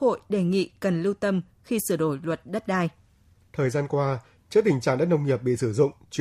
hội đề nghị cần lưu tâm khi sửa đổi luật đất đai. Thời gian qua, trước tình trạng đất nông nghiệp bị sử dụng